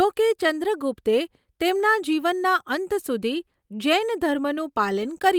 જોકે, ચંદ્રગુપ્તે તેમના જીવનના અંત સુધી જૈન ધર્મનું પાલન